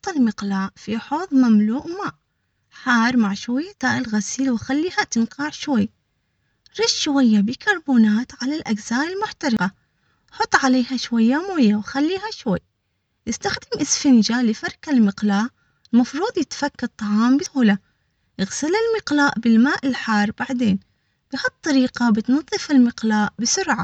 المقلاة في حوض مملوء ماء حار مع شوية سائل غسيل، وخليها تنقع شوي رش شوية بكربونات على الأجزاء المحترقة، حط عليها شوية موية وخليها شوي يستخدم إسفنجه لفرك المقلاة المفروض يتفك الطعام بسهولة. اغسل المقلاه.